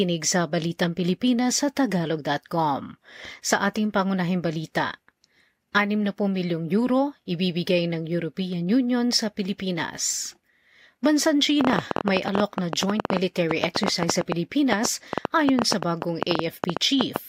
sa Balitang Pilipinas sa Tagalog.com. Sa ating pangunahing balita, 60 milyong euro ibibigay ng European Union sa Pilipinas. Bansang China may alok na joint military exercise sa Pilipinas ayon sa bagong AFP chief.